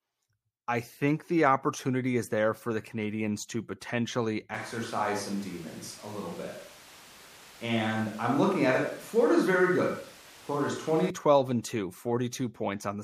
I think the opportunity is there for the Canadiens to potentially exercise some demons a little bit. And I'm looking at it. Florida's very good. Florida's 20, 12, and 2, 42 points on the